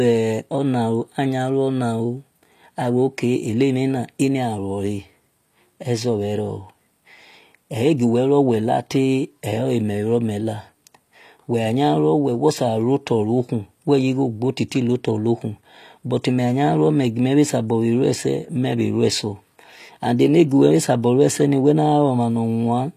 ayaluo na ayaluo na awel ok enemina inia aluole ezi bhe ro e-e-giuwe luo wel lar tay eyimeluo mel la wel gha yan luo wel wo sabor luo tor luo khu wo sabor gbotiti but mel ghu yan luo mel egime sabo bhe lue sel mel bhe lue sor and elegiu wel bhe sabo bhe lue se wel na gha omhan nor wan